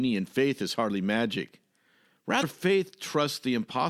and faith is hardly magic. Rather, faith trusts the